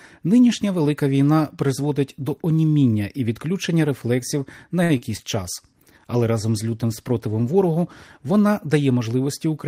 нинішня велика війна призводить до оніміння і відключення рефлексів на якийсь час але разом з лютим спротивом ворогу вона дає можливості